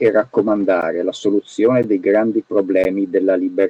e raccomandare la soluzione dei grandi problemi della libertà